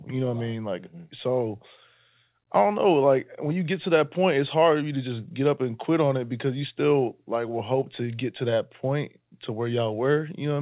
You know what I mean? Like mm-hmm. so I don't know. Like when you get to that point, it's hard for you to just get up and quit on it because you still like will hope to get to that point to where y'all were. You know what I